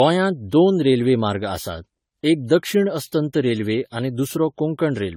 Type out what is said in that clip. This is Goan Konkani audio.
गोंयांत दोन रेल्वे मार्ग आसात, एक दक्षिण अस्तंत रेल्वे आनी दुसरो कोंकण रेल्वे.